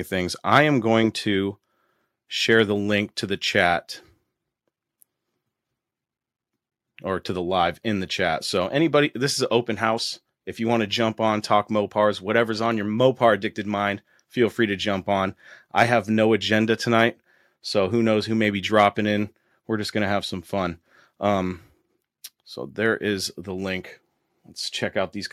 of things. I am going to share the link to the chat or to the live in the chat. So anybody, this is an open house. If you want to jump on, talk Mopars, whatever's on your Mopar addicted mind, feel free to jump on. I have no agenda tonight, so who knows who may be dropping in. We're just gonna have some fun. Um, so there is the link Let's check out these